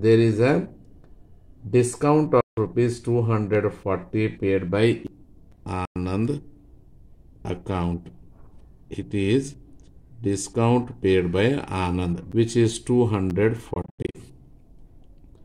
there is a discount of rupees 240 paid by Anand account. It is discount paid by Anand which is 240.